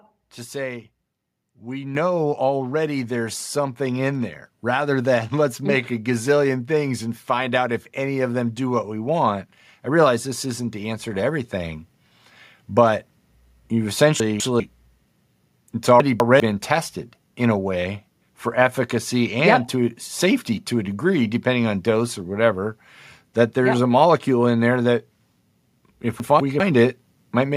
To say we know already there's something in there rather than let's hmm. make a gazillion things and find out if any of them do what we want. I realize this isn't the answer to everything, but you've essentially, it's already been tested in a way for efficacy and yep. to safety to a degree, depending on dose or whatever, that there's yep. a molecule in there that if we can find it might make